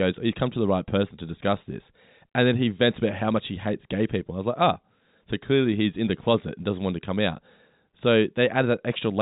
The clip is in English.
goes, he's come to the right person to discuss this. And then he vents about how much he hates gay people. I was like, ah. So clearly he's in the closet and doesn't want to come out. So they added that extra